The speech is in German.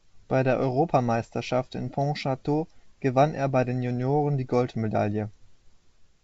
Bei der Europameisterschaft in Pont-Châteu gewann er bei den Junioren die Goldmedaille.